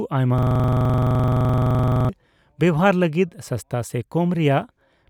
ᱟᱭᱢᱟᱜᱟᱱ ᱵᱮᱣᱦᱟᱨ ᱞᱟᱹᱜᱤᱫ ᱥᱟᱥᱛᱟ ᱥᱮ ᱠᱚᱢ ᱨᱮᱭᱟᱜ